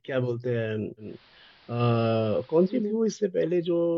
क्या बोलते हैं आ, कौन सी मूवी थी वो इससे पहले जो